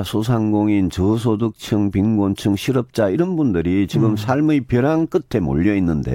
소상공인, 저소득층, 빈곤층, 실업자 이런 분들이 지금 음. 삶의 벼랑 끝에 몰려 있는데